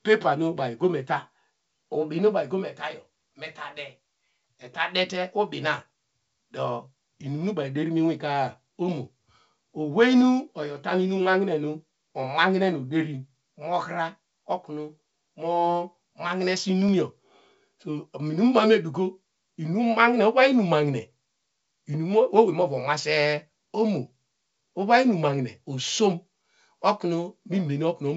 Paper nu baw ego meta ubinu baw ego metayo meta de etadete ubina do inunu baw ederinuka omo oweynu otanu inu mahine unahine mi uderino mo ina oknu mo mahineseinuyo so inmanaeduko inumahine uvay inumahine inim owey mo va mase omo uvay inumahine osom oknu imene okunu